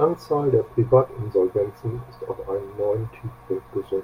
Anzahl der Privatinsolvenzen ist auf einen neuen Tiefstand gesunken.